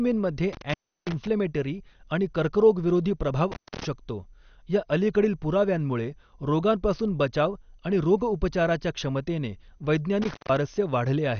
कर्क्यूमिनमध्ये inflammatory आणि कर्करोगविरोधी प्रभाव शकतो या अलीकडील पुराव्यांमुळे रोगांपासून बचाव आणि रोगउपचाराच्या क्षमतेने वैज्ञानिक स्वारस्य वाढले